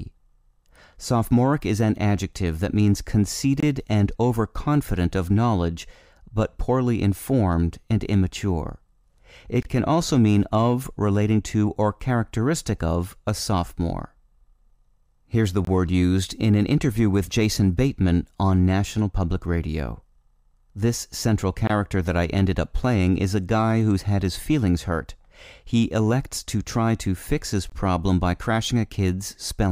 Sophomoric is an adjective that means conceited and overconfident of knowledge, but poorly informed and immature. It can also mean of, relating to, or characteristic of a sophomore. Here's the word used in an interview with Jason Bateman on National Public Radio. This central character that I ended up playing is a guy who's had his feelings hurt. He elects to try to fix his problem by crashing a kid's spelling